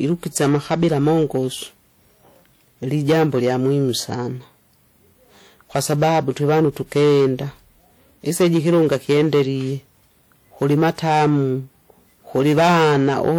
ilukitsa amakabila mongosu, lijambo lyamuhimu sana, kwasababu twevanu tukenda, iseji kilunga kyendelie, kulimatamu, kulivana